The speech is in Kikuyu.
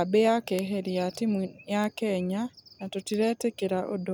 kambĩ ya keheri ya timũ ya kenya na tũtiretekĩra ũndũ